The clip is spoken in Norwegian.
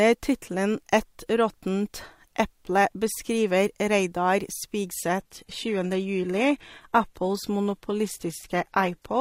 tittelen «Et råttent eple» beskriver Reidar Spigseth 7. juli Apples monopolistiske iPod-